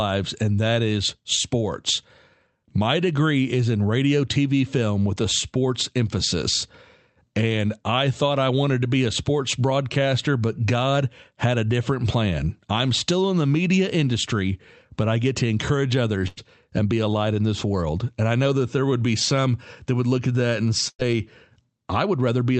lives, and that is sports. My degree is in radio, TV, film with a sports emphasis. And I thought I wanted to be a sports broadcaster, but God had a different plan. I'm still in the media industry, but I get to encourage others and be a light in this world. And I know that there would be some that would look at that and say, I would rather be a